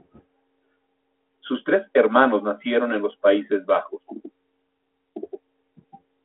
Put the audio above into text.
Sus tres hermanos nacieron en los Países Bajos.